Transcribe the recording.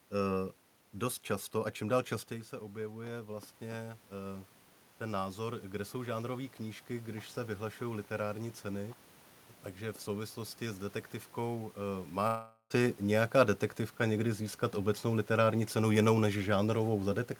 Uh, dost často a čím dál častěji se objevuje vlastně ten názor, kde jsou žánrové knížky, když se vyhlašují literární ceny. Takže v souvislosti s detektivkou má šanci nějaká detektivka někdy získat obecnou literární cenu jinou než žánrovou za